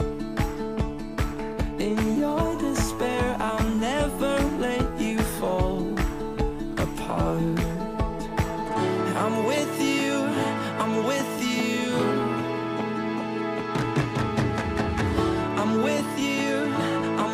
In your despair I'll never let you fall apart